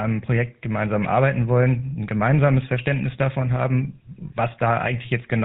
einem Projekt gemeinsam arbeiten wollen, ein gemeinsames Verständnis davon haben, was da eigentlich jetzt